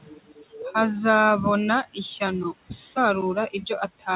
Hazabona ishyano usarura ibyo